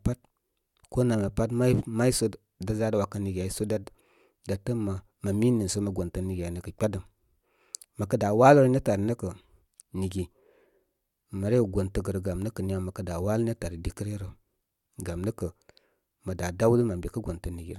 pat, ko nam ya pat may may so da za da ‘wakə nigi ay so dá da təə ən mə mi nii sə məgontə nigi ani rəkə aa kpya də. Mə kə da walə nétə ari nə kə nigi, mə rew gontəgə rə. Gam nə kə niya mə dá walə nétə ari dikə rə kə, mə dá daw də mən be kəkə gontə migi